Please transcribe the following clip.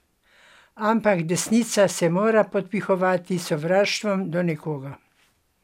Ampak desnica se mora podpihovati s sovraštvom do nekoga.